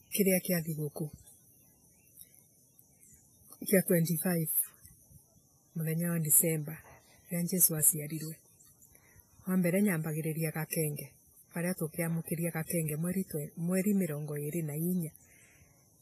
kiria kia thiguku kia twenty five ne muthenya wa disemba riria jesu aciarirwe. Wambere nyambagiriria gakenye varia tukiamukiria gakenge mweri mirongo iiri na inya.